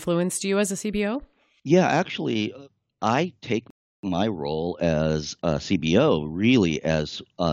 influenced you as a CBO? Yeah, actually, I take my role as a CBO really as uh,